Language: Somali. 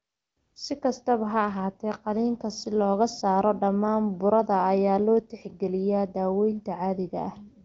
Si kastaba ha ahaatee, qaliinka si looga saaro dhammaan burada ayaa loo tixgeliyaa daaweynta caadiga ah.